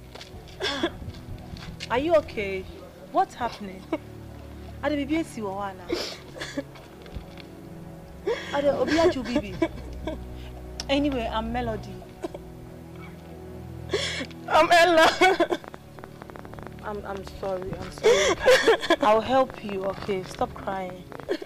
are you okay? What's happening? Are the baby see now? Are the obiachu baby? Anyway, I'm Melody. I'm Ella. I'm I'm sorry. I'm sorry. I'll help you. Okay, stop crying.